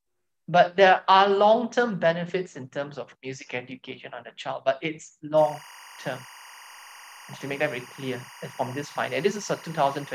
But there are long term benefits in terms of music education on the child, but it's long term. And to make that very clear from this finding, this is a 2020